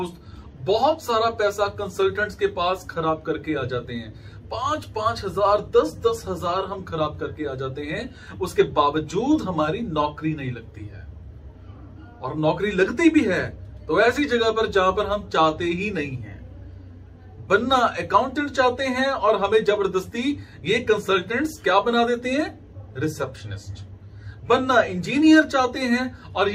बहुत सारा पैसा कंसल्टेंट्स के पास खराब करके आ जाते हैं पांच पांच हजार दस दस हजार हम खराब करके आ जाते हैं उसके बावजूद हमारी नौकरी नहीं लगती है और नौकरी लगती भी है तो ऐसी जगह पर जहां पर हम चाहते ही नहीं हैं बनना अकाउंटेंट चाहते हैं और हमें जबरदस्ती ये कंसल्टेंट्स क्या बना देते हैं रिसेप्शनिस्ट बनना इंजीनियर चाहते हैं और